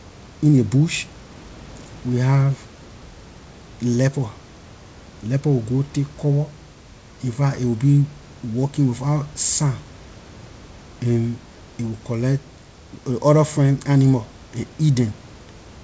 In ley bush, we have leopard, leopard will go take cover infact it will be walking without sound and it will collect aay orda friend animals and eat them,